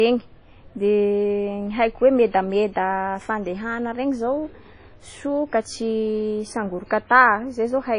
regny. De ny haiko hoe medameda fandehàna regny zao: sokatsy, sangorikatà, zay zao